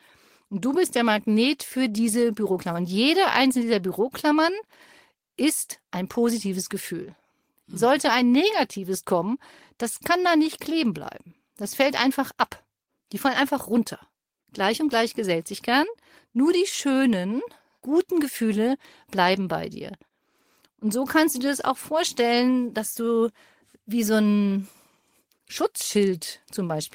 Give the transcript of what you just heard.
Du bist der Magnet für diese Büroklammern. Jede einzelne dieser Büroklammern ist ein positives Gefühl. Hm. Sollte ein negatives kommen, das kann da nicht kleben bleiben. Das fällt einfach ab. Die fallen einfach runter. Gleich und gleich gesellt sich gern. Nur die schönen, guten Gefühle bleiben bei dir. Und so kannst du dir das auch vorstellen, dass du wie so ein Schutzschild zum Beispiel